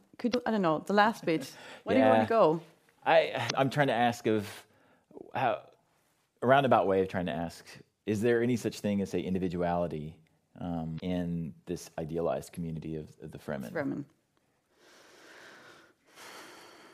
could you, I don't know, the last bit. Where yeah. do you want to go? I, I'm trying to ask of how, a roundabout way of trying to ask, is there any such thing as, say, individuality um, in this idealized community of, of the Fremen? Fremen.